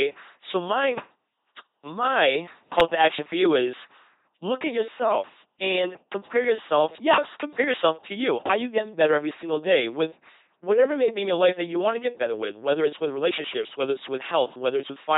So my, my call to action for you is, look at yourself and compare yourself. Yes, compare yourself to you. Are you getting better every single day with whatever may be in your life that you want to get better with, whether it's with relationships, whether it's with health, whether it's with